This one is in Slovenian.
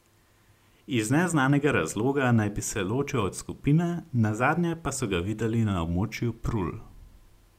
Iz neznanega razloga naj bi se ločil od skupine, nazadnje pa so ga videli na območju Prul.